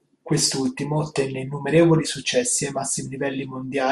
Quest'ultimo ottenne innumerevoli successi ai massimi livelli mondiali